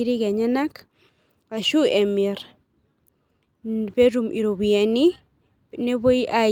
nkirik enyenak ashu eyieng petum iropiyiani nepuo